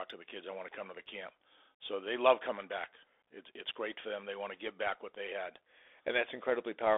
to the kids. I want to come to the camp. So they love coming back. It's, it's great for them. They want to give back what they had. And that's incredibly powerful